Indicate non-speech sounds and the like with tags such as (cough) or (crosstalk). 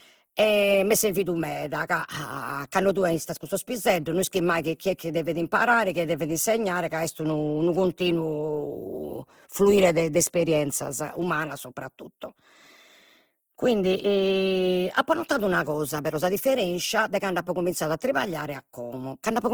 e m'est servidu meda, ca (hesitation) cando tue istas cun sos piseddos no ischis mai chi (hesitation) chi devet imparare, chie devet insegnare, ca est unu continu (hesitation) fluire de esperienzas, umanas sopratutto, quindi (hesitation) apo notadu una cosa però, sa differenzia de cando apo cominzadu a trapagliare a como, cando apo